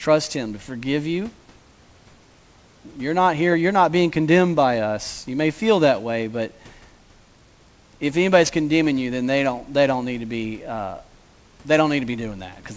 Trust him to forgive you. You're not here, you're not being condemned by us. You may feel that way, but if anybody's condemning you, then they don't, they don't need to be, uh, they don't need to be doing that because